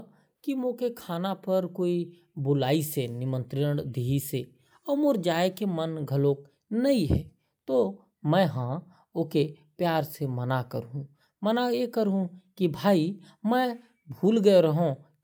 कोई मोला खाना पे बुलाइस है और मै नहीं जा पारो तो। मैं ओके बोल हु कि यार मैं भूल गए रहें या